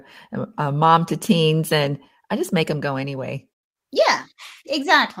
am a mom to teens, and I just make them go anyway. Yeah, exactly.